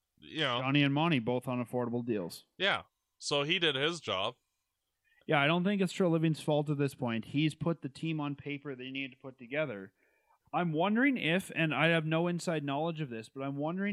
You know, Johnny and Monty both on affordable deals. Yeah. So he did his job. Yeah, I don't think it's Living's fault at this point. He's put the team on paper they needed to put together I'm wondering if, and I have no inside knowledge of this, but I'm wondering